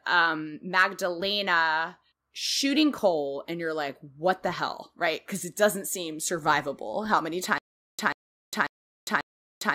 um, Magdalena shooting Cole, and you're like, what the hell, right? Because it doesn't seem survivable how many times